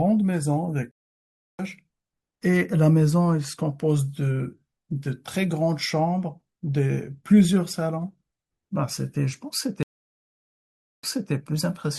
grande maison avec étages. Et la maison, elle se compose de, de très grandes chambres, de plusieurs salons. Ben, c'était, je pense que c'était plus impressionnant